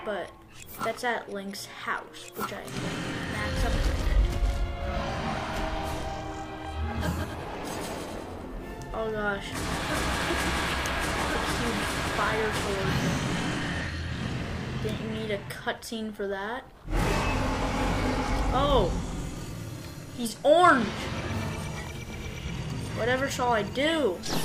but that's at Link's house, which I max up Oh gosh. huge fire sword. Didn't need a cutscene for that. Oh! He's orange! Whatever shall I do?